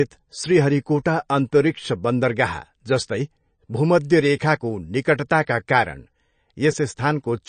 श्रीहरिकोटा अन्तरिक्ष बन्दरगाह जस्तै भूमध्यरेखाको निकटताका कारण यस स्थानको